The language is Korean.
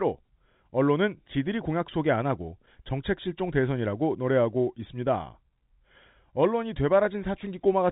언론은 지들이 공약 소개 안 하고 정책 실종 대선이라고 노래하고 있습니다. 언론이 되바라진 사춘기 꼬마